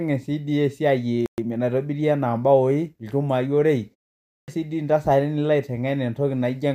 esiai naitobi ntasati nintengen enkisuma